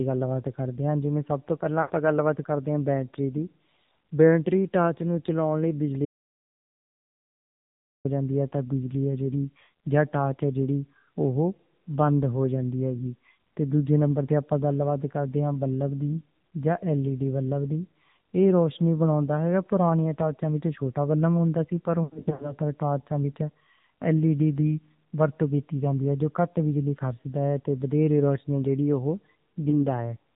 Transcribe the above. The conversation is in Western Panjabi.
بیٹری ہوندی اے جیہڑی بجلی دی طاقت رکھدی اے۔ دو نمبر، بلب جا ایلیڈی ہوندی اے۔ پرانی ٹارچ وچ چھوٹا بلب ہوندا سی، پر زیادہ تر وچ ایلیڈی دی ورتوں ہوندی اے، جیہڑی گھٹ بجلی خرچ تے دیر تک روشنی دیندی اے۔